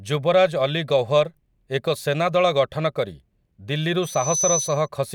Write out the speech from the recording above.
ଯୁବରାଜ ଅଲୀ ଗୌହର ଏକ ସେନାଦଳ ଗଠନ କରି ଦିଲ୍ଲୀରୁ ସାହସର ସହ ଖସି